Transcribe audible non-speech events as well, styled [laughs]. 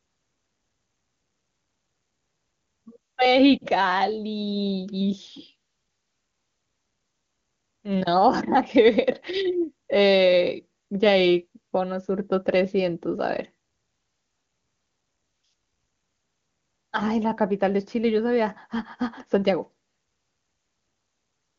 Mexicali. No, [laughs] nada que ver. Eh, ya ahí, Cono Surto trescientos a ver. Ay, la capital de Chile, yo sabía. Ah, ah, Santiago.